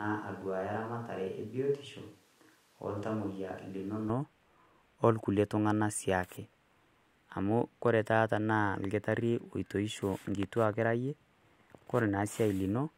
naa aduaya eramatare e biotisho o ltamoiya linono o lkulie tung'ana sii ake . Amu ore taata tanaa olkitari oitoisho inkitwaak ira iyie, Kore naa siai lino